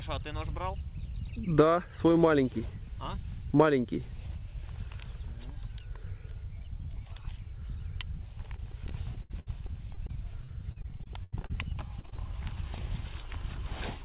Паша, а ты нож брал? Да, свой маленький. А? маленький.